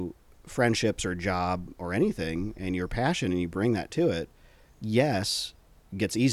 friendships or job or anything and your passion and you bring that to it, yes, gets